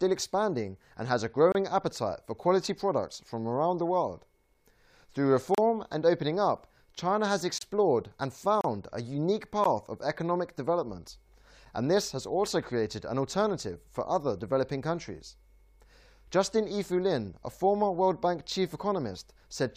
expanding and has a growing appetite for quality products from around the world. Through reform and opening up, China has explored and found a unique path of economic development, and this has also created an alternative for other developing countries. Justin Yifu Lin, a former World Bank chief economist, said